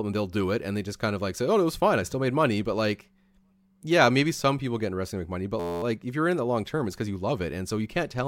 and they'll do it and they just kind of like say, "Oh, it was fine. I still made money," but like yeah, maybe some people get in wrestling to make money, but like if you're in the long term, it's because you love it. And so you can't tell